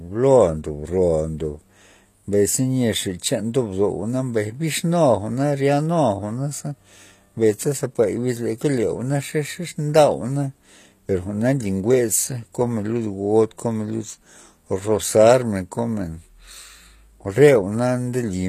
nya lo ndob roa' mbay ze nyaxa chan ndob do jwa'n mbay na bixnuya ryanua jwa'na za ze thap gay wiz leka le jwa'na xe- xe- xe nda jwa'na per jwa'na nly nwez ze komen lud gon komen lud rozarmen komen re jwa'na nde